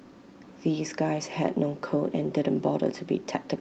these guys had no code and didn't bother to be tactical